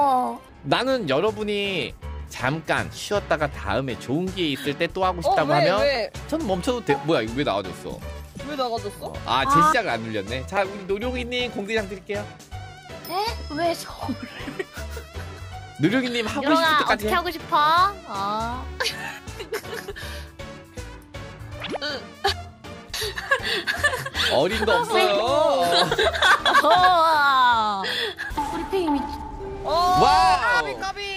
어. 나는 여러분이 잠깐 쉬었다가 다음에 좋은 기회 있을 때 또 하고 싶다고 어, 왜, 하면 왜? 전 멈춰도 돼. 뭐야 이거 왜 나와줬어? 왜 나가졌어? 아, 제 아. 시작을 안 눌렸네. 자, 우리 노룡이님 공대장 드릴게요. 에? 왜 저를? 노룡이님 하고 싶을 요롱아 때까지 어떻게 하고 싶어? 어. 어린 거 없어요. 어. 우리 페이미 와 까비 까비.